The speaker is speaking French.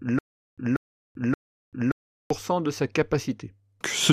37% de sa capacité. Ce